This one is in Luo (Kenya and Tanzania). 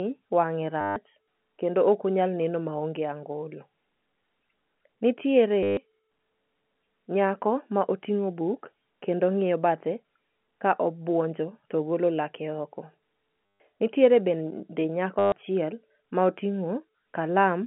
wang'e rach kendo ok onyal neno maonge angolo. Nitiere nyako ma oting'o buk kendo ng'iyo bathe ka obuonjo to ogolo lake oko. Nitiere bende nyako achiel ma oting'o kalam